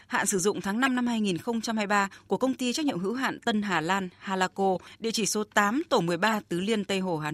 hạn sử dụng tháng 5 năm 2023 của công ty trách nhiệm hữu hạn Tân Hà Lan Halaco, địa chỉ số 8 tổ 13 Tứ Liên Tây Hồ Hà